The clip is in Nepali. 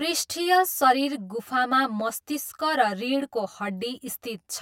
पृष्ठीय शरीर गुफामा मस्तिष्क र रिढको हड्डी स्थित छ।